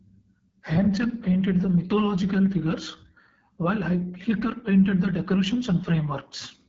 Hansen painted the mythological figures, while Hilker painted the decorations and frameworks.